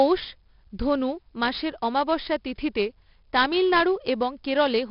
পৌষ ধনু মাসের অমাবস্যা তিথিতে তামিলনাড়ু এবং কেরলে